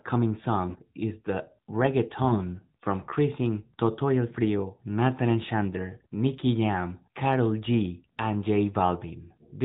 upcoming song is the reggaeton from Crissin, Totoy El Frio, Natan and Shander, Nicky Jam, Karol G, and J Balvin.